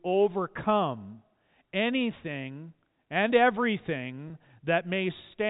overcome anything and everything that may stand